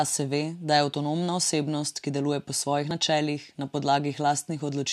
zase ve, da je avtonomna osebnost, ki deluje po svojih načelih, na podlagi lastnih